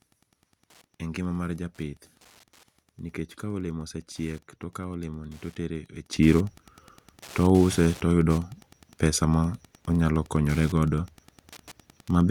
e ngima mar japith nikech ka olemo osechiek to okawo olemoni to otere e chiro to ouse toyudo pesa monyalo konyoregodo. Mabe